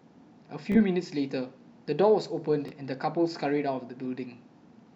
a few minutes later the door was opened and the couple scurried out the building